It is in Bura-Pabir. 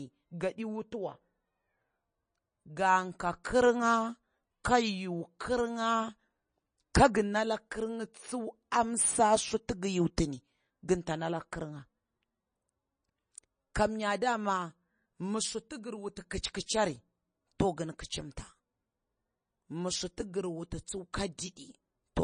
ga ɗi wuta wa, ga ƙakar nga ga nala karnga amsa sutu ga ta nala kar nga, kam yar dama ma sutu nga wuta ƙachi ƙachiri tu san ƙa chanta ma sutu ga wuta ka diɗe to